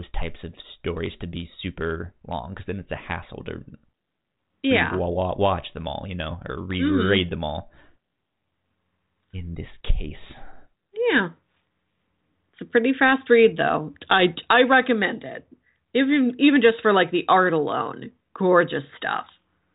types of stories to be super long because then it's a hassle to yeah watch them all, you know, or mm-hmm. reread mm. them all. In this case, yeah, it's a pretty fast read though. I I recommend it, even even just for like the art alone gorgeous stuff.